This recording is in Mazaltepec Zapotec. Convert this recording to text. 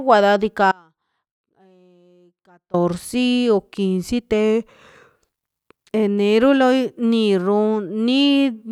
wada dikaꞌ catorsi o quince de enero ni loi ni